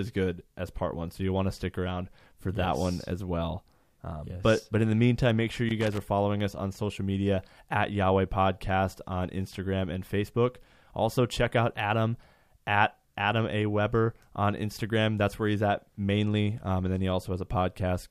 as good as part one, so you want to stick around for that yes. one as well. Um, yes. But but in the meantime, make sure you guys are following us on social media at Yahweh Podcast on Instagram and Facebook. Also check out Adam at Adam A. Weber on Instagram. That's where he's at mainly. Um, and then he also has a podcast